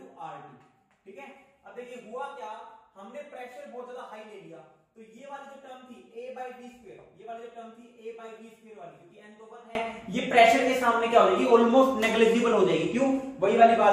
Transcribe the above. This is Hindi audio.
टू आर टी ठीक है अब देखिए हुआ क्या हमने प्रेशर बहुत ज्यादा हाई ले लिया तो ये वाली जो टर्म थी ए बाई डी स्क्र ये वाली जो टर्म थी ए बाई डी स्क्र वाली क्योंकि एन तो वन है ये प्रेशर के सामने क्या हो जाएगी ऑलमोस्ट नेग्लेजिबल हो जाएगी क्यों वही वाली बात